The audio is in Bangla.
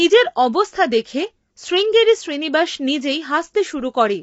নিজের অবস্থা দেখে শ্রীঙ্গেরি শ্রীনিবাস নিজেই হাসতে শুরু করে।